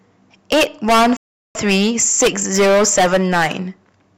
eight one three six zero seven nine